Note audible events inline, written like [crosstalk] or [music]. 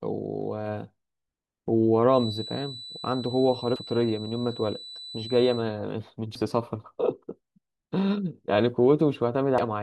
هو هو رمز فاهم عنده هو خارقة فطرية من يوم ما اتولد مش جاية من [laughs] من شمس صفرا [laughs] يعني قوته مش معتمدة